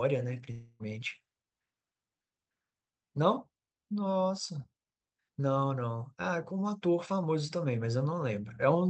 né? Principalmente. Não? Nossa. Não, não. Ah, é com um ator famoso também, mas eu não lembro. É um